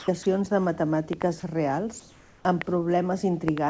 explicacions de matemàtiques reals amb problemes intrigants